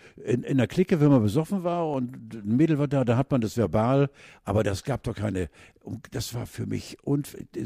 in, in der Clique, wenn man besoffen war und ein Mädel war da, da hat man das verbal, aber das gab doch keine das war für mich und